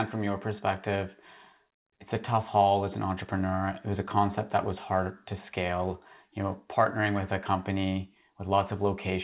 from your perspective, it's a tough haul as an entrepreneur. It was a concept that was hard to scale. You know, partnering with a company with lots of